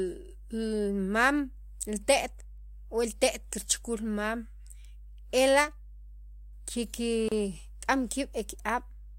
l mam l te't o el te't kirchukul mam ela' kikik'am kiib' eki'ab'